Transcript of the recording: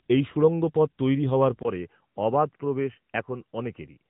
এই সুড়ঙ্গ পথ তৈরি হওয়ার পরে অবাধ প্রবেশ এখন অনেকেরই